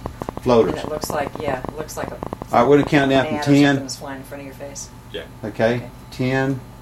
floaters. And it looks like, yeah, it looks like a All right, we're gonna count down man from ten. flying in front of your face. Yeah. Okay, Okay.